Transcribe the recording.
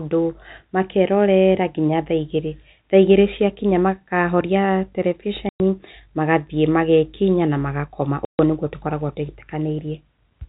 mũndũ makerorera nginya thaa igĩrĩ, thaa igĩrĩ cia kinya makahoria terebiceni magathiĩ magekinya na magakoma, nĩguo tũkoragwo twĩtĩkanĩirie.